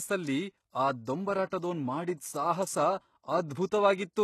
ಸರ್ಕಸ್ಸಲ್ಲಿ ಆ ದೊಂಬರಾಟದೋನ್ ಮಾಡಿದ್ ಸಾಹಸ ಅದ್ಭುತ್ವಾಗಿತ್ತು!